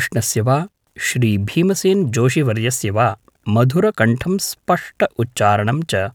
वा श्री भीमसेन् जोषिवर्यस्य वा मधुरकण्ठं स्पष्ट उच्चारणं च